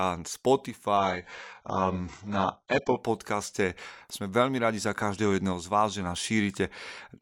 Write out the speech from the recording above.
Spotify, um, na Apple podcaste. Sme veľmi radi za každého jedného z vás, že nás šírite.